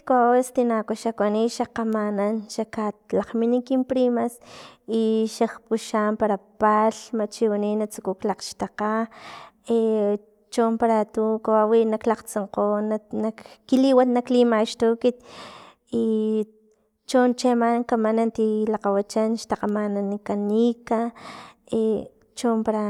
kawau este tinaku xa kuani xa kgamanan xa kgalakgmin kin primas, i xak puxa para palhm chi wani na tsuku laxgxtakga, cho para tun kawawi nak lakgtsenkgo nak nak, kiliwat nak limaxtu ekit chon che ama kamana ti lakgawachan xtakgamanan kanica i chon para